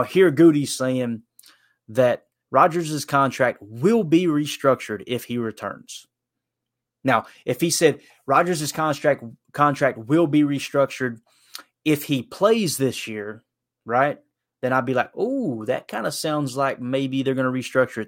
here Goody's saying that Rodgers' contract will be restructured if he returns. Now, if he said Rodgers' contract contract will be restructured if he plays this year, right? Then I'd be like, oh, that kind of sounds like maybe they're going to restructure it